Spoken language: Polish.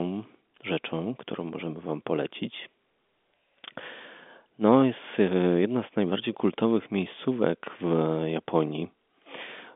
rzeczą, którą możemy Wam polecić, no jest e, jedna z najbardziej kultowych miejscówek w Japonii,